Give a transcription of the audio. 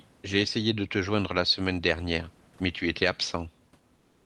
j'ai essayé de te joindre la semaine dernière, mais tu étais absent.